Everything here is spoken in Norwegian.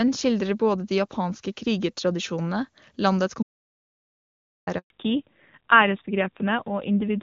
skildrer både de japanske krigertradisjonene, landets makthierarki, æresbegrepene og